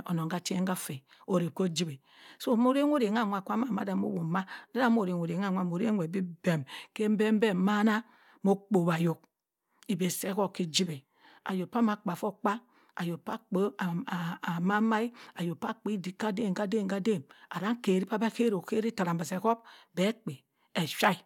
onong ha chen ha fue orip koh jiweh so moh ronghe orengha mah kwann moh who mah dadah moh renghorangha wah moh renghe bi beem khe bem beem manah moh kpowa yoh ebay sth hot ki jiway oyo kah mah kpa ayohkpa ayo kah kpo am mai mai uyo kah kpo iddik kah dem kah dem arangkheri kabeh kereri tarah obazehub beh kpay esha